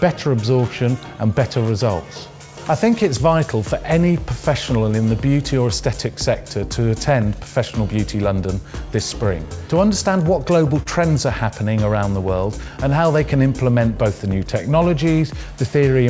better absorption and better results. I think it's vital for any professional in the beauty or aesthetic sector to attend Professional Beauty London this spring to understand what global trends are happening around the world and how they can implement both the new technologies, the theory